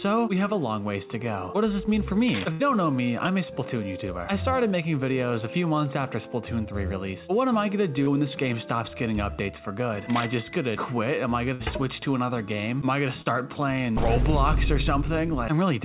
so we have a long ways to go. What does this mean for me? If you don't know me, I'm a Splatoon YouTuber. I started making videos a few months after Splatoon 3 released, but what am I gonna do when this game stops getting updates for good? Am I just gonna quit? Am I gonna switch to another game? Am I gonna start playing Roblox or something? Like, I'm really